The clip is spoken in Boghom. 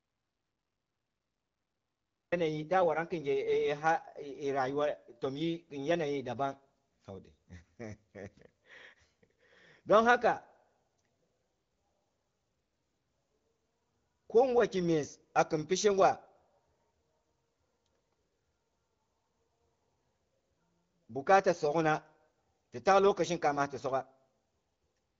yanayi ta ha rayuwa to mhi yanayi dabam to dai dong haka, ko ngwaki myes akin pishe ngwa, bukata sogh na, titak lokashin kama ti sogha.